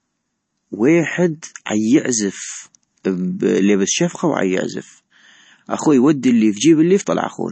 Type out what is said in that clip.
ويحد عيعزف ب- ليبس شفقة وعيعزف، اخوي ودي الليف جيب الليف طلع اخونو